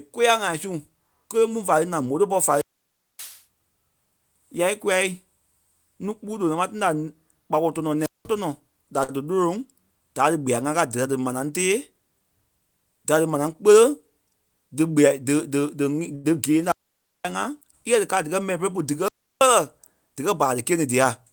kôyaa ŋai su kéleŋ kpîŋ fa li na môtobɔ ǹyai kuai núu kpû tɔnɔ ma tãi da kpakolo tɔnɔ tɔnɔ ma tãi da dí lóloŋ dâa lí dí gbìai ŋá kâai da dí manaŋ tee da dí manaŋ kpèle dí gbìai dí- dí- dí-dígeêŋ ŋá íkɛ dí kâa díkɛ mɛni pêle pu díkɛ ɣɛ́lɛ díkɛ baa díkîe ni dîa